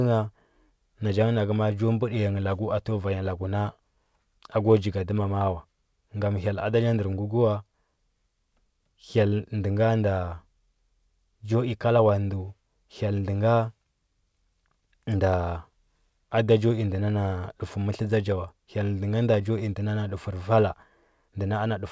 gha, na cha nge na kə ma, a cho bədiya ngha lahu a təwa vanya laku na da ku jigadima ma. a wan gam hyel aɗa cha ndər bukə wa hyel ndə nda cho i kala wani ndə hye adə nga nda a da cho i ndə na na duftu maətlv tsa cha wa hye nda na na dufur vala nde na ana dufa